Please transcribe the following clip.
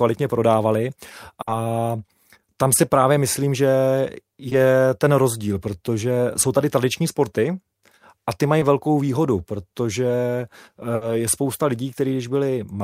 kvalitně prodávali. A tam si právě myslím, že je ten rozdíl, protože jsou tady tradiční sporty, a ty mají velkou výhodu, protože eh, je spousta lidí, kteří když byli